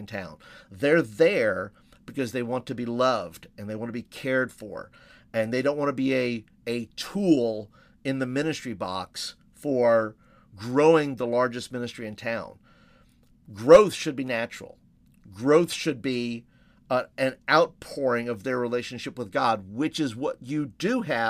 in town. They're there because they want to be loved and they want to be cared for and they don't want to be a a tool in the ministry box for growing the largest ministry in town. Growth should be natural. Growth should be uh, an outpouring of their relationship with God, which is what you do have